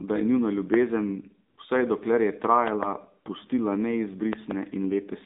da je njuna ljubezen, vsaj dokler je trajala, pustila neizbrisne in lepe